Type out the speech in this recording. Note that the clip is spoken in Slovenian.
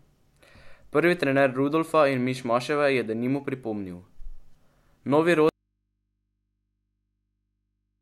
Prvi, trener Rudolfa in Mišmaševe, je denimo pripomnil: "Novi rod